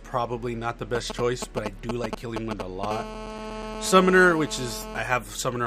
probably not the best choice, but I do like Killing Wind a lot. Summoner, which is, I have Summoner